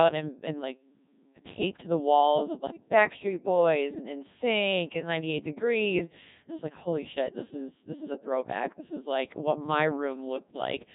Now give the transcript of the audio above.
out and, and like taped to the walls of like Backstreet Boys and NSYNC and 98 Degrees. And I was like, holy shit, this is this is a throwback. This is like what my room looked like